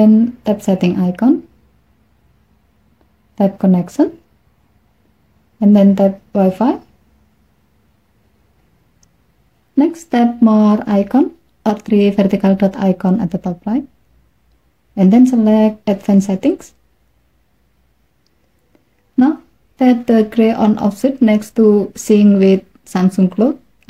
then tap setting icon. Tap connection. And then tap Wi-Fi. Next tap more icon or three vertical dot icon at the top right and then select advanced settings. Now tap the gray on offset next to sync with Samsung Cloud